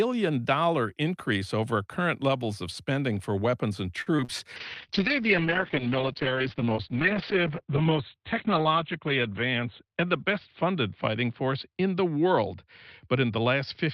billion increase over current levels of spending for weapons and troops. Today, the American military is the most massive, the most technologically advanced, and the best funded fighting force in the world. But in the last